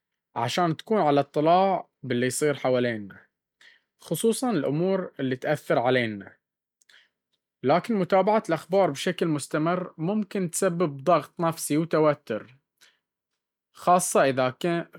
عشان نكون على اطلاع باللي يصير حوالينا، خصوصًا الأمور اللي تأثر علينا. لكن متابعة الأخبار بشكل مستمر ممكن تسبب ضغط نفسي وتوتر، خاصة إذا